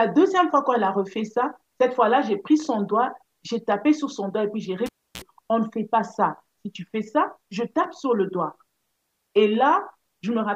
deuxième fois qu'elle a refait ça, cette fois-là, j'ai pris son doigt, j'ai tapé sur son doigt et puis j'ai répété, on ne fait pas ça. Si tu fais ça, je tape sur le doigt. Et là, je me